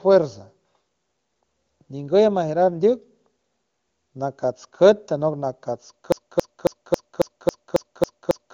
fuerza nguy amajerar ndyuk nakatskut a no nakatskut